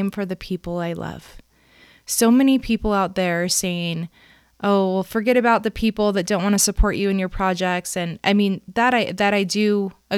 for the people I love. So many people out there saying, oh well forget about the people that don't want to support you in your projects and i mean that i that i do